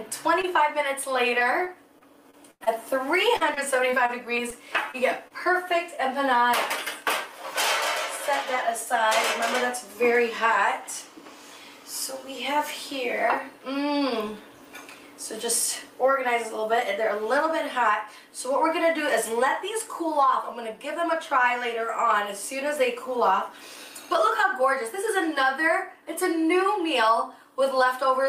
and 25 minutes later, at 375 degrees, you get perfect empanadas. Set that aside. Remember, that's very hot. So we have here, mmm. So just organize a little bit. They're a little bit hot. So what we're going to do is let these cool off. I'm going to give them a try later on as soon as they cool off. But look how gorgeous. This is another, it's a new meal with leftovers